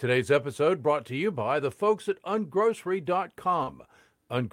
Today's episode brought to you by the folks at ungrocery.com.